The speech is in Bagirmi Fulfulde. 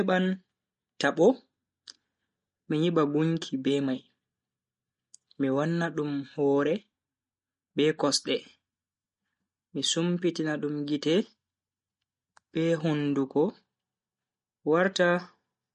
heban tabo mi nyiba gunki be mai mi wanna dum hore be kosde. mi sumpitina dum gite be hunduko warta